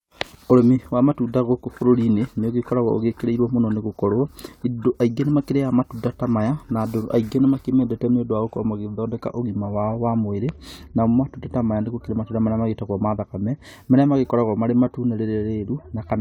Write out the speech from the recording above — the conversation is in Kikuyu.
Ũrĩmi wa matunda gũkũ bũrũri-inĩ, nĩ ũgĩkoragwo ũgĩkĩrĩirwo mũno nĩ gũkorwo andũ aingĩ nĩ makĩriaga matunda ta maya. Na andũ aingĩ nĩ makĩmendete nĩ ũndũ wa gũkorwo magĩthondeka ũgima wao wa mwĩrĩ. Namo matunda ta maya nĩ gũkĩrĩ matunda maria magĩtagwo ma thakame, marĩa magĩkoragwo marĩ matune rĩrĩ rĩru kana